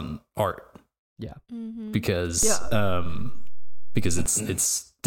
on art? Yeah. Mm-hmm. Because yeah. um because it's it's